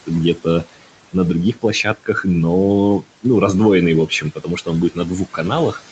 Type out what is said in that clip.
где-то на других площадках, но, ну, раздвоенный, в общем, потому что он будет на двух каналах.